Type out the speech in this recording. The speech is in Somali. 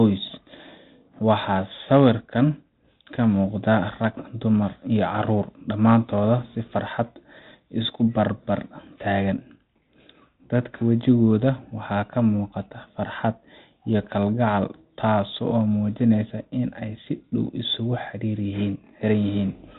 qos, waxan sawirkan ka muqdah arag dumar iyo carur damntoda si farxad isku barbar tagan, dadka wajigoda waxa ka muqdatah farxad iyo kal gacal taas oo mujinaysoh in ay sidow isku xiriryihan,